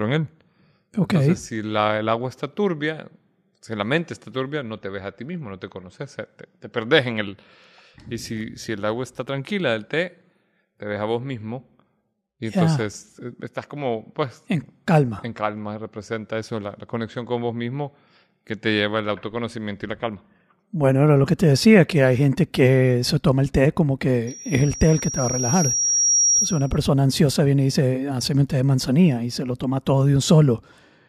en él. Okay. Entonces, si el agua está turbia, si la mente está turbia, no te ves a ti mismo, no te conoces, te, perdés en el... Y si, si el agua está tranquila del té, te ves a vos mismo y entonces eh, estás como, pues... En calma. En calma, representa eso, la, la conexión con vos mismo que te lleva el autoconocimiento y la calma. Bueno, era lo que te decía, que hay gente que se toma el té como que es el té el que te va a relajar. Entonces una persona ansiosa viene y dice, hazme un té de manzanilla y se lo toma todo de un solo.